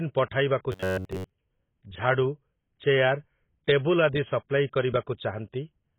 ପଠାଇବାକୁ ଚାହାଁନ୍ତି, ଝାଡ଼ୁ, ଚେୟାର, ଟେବୁଲ ଆଦି ସପ୍ଲାଇ କରିବାକୁ ଚାହାଁନ୍ତି,